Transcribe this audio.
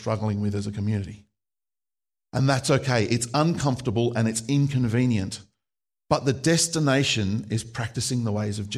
struggling with as a community. And that's okay. It's uncomfortable and it's inconvenient. But the destination is practicing the ways of